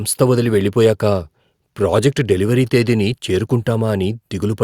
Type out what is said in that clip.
సంస్థ వదిలి వెళ్ళిపోయాక ప్రాజెక్ట్ డెలివరీ తేదీని చేరుకుంటామా అని దిగులు